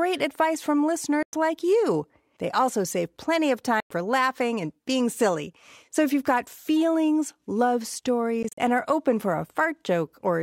great advice from listeners like you. They also save plenty of time for laughing and being silly. So if you've got feelings, love stories, and are open for a fart joke or a